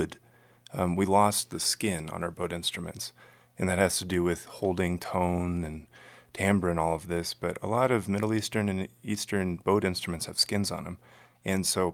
Um, we lost the skin on our bowed instruments, and that has to do with holding tone and timbre and all of this. But a lot of Middle Eastern and Eastern bowed instruments have skins on them, and so